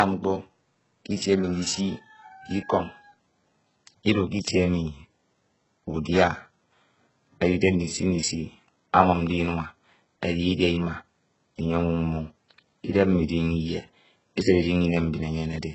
mkpo k'itie emi ndisi ikọñ, idu k'itie emi udia edide ndisi ndisi, amumde e inua, edide idia ima enye ọñwǝñ mmoñ, idem mmo idinyuñ iyie, esid ininyuñ inem mbin emi enyenede